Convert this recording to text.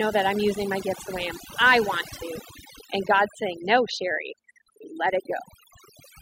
know that I'm using my gifts the way I'm, I want to. And God's saying, No, Sherry, let it go.